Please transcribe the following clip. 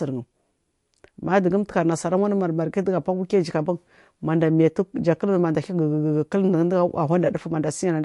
asunugu maja umtukari nasara ndumur apu akwa kijiku ma miatie kuk manda ahiya gugugu kulmdugu anadasu dugu nada